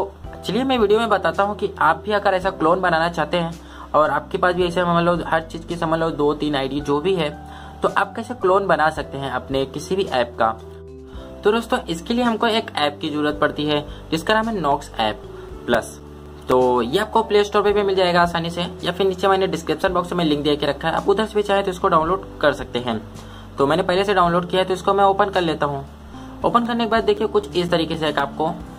चलिए मैं वीडियो में बताता हूँ कि आप भी अगर ऐसा क्लोन बनाना चाहते हैं और आपके पास भी ऐसे मान लो हर चीज़ की समझ लो दो तीन आईडी जो भी है तो आप कैसे क्लोन बना सकते हैं अपने किसी भी ऐप का तो दोस्तों इसके लिए हमको एक ऐप की ज़रूरत पड़ती है जिसका नाम है नॉक्स ऐप प्लस तो ये आपको प्ले स्टोर पर भी मिल जाएगा आसानी से या फिर नीचे मैंने डिस्क्रिप्शन बॉक्स में लिंक दे के रखा है आप उधर से भी चाहे तो इसको डाउनलोड कर सकते हैं तो मैंने पहले से डाउनलोड किया है तो इसको मैं ओपन कर लेता हूँ ओपन करने के बाद देखिए कुछ इस तरीके से एक आपको